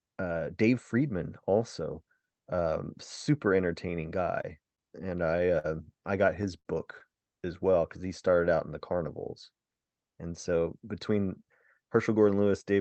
uh, Dave Friedman also, um, super entertaining guy. And I uh, I got his book as well because he started out in the carnivals, and so between Herschell Gordon Lewis, Dave